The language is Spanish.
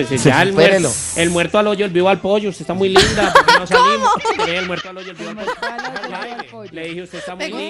ya el, muerto, al hoyo, el vivo al pollo, usted está muy linda, El muerto al hoyo, el vivo al pollo. Le dije, usted está muy